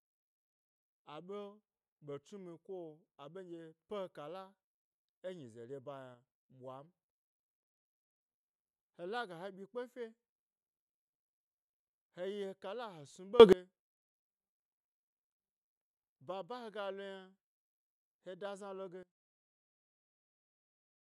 aɓe, ɓe chmni ko aɓe nɗye pe he kala yna enyize re ba yna ɓwan, he laga he ɓyi igze fye he yi he kalla he snu ‘ɓe ge, baba hega lo yna, he da zna lo ge,